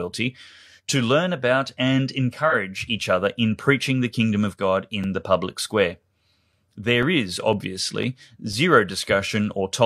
loyalty to learn about and encourage each other in preaching the kingdom of God in the public square. There is, obviously, zero discussion or